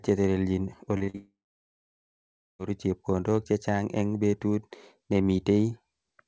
che teleljin olekiyoei konyoru chepkondok chechang eng betut nemitei